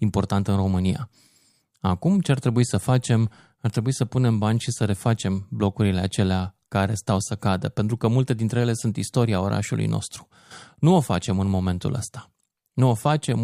important în România. Acum ce ar trebui să facem? Ar trebui să punem bani și să refacem blocurile acelea care stau să cadă, pentru că multe dintre ele sunt istoria orașului nostru. Nu o facem în momentul ăsta. Nu o facem,